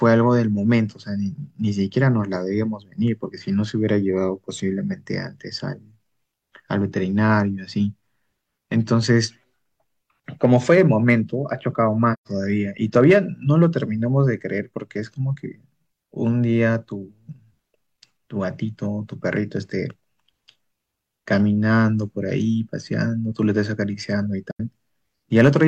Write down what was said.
algo del momento, o sea, ni, ni siquiera nos la debíamos venir, porque si no se hubiera llevado posiblemente antes al, al veterinario, así. Entonces, como fue de momento, ha chocado más todavía. Y todavía no lo terminamos de creer, porque es como que un día tu, tu gatito, tu perrito esté caminando por ahí, paseando, tú le estés acariciando y tal, y al otro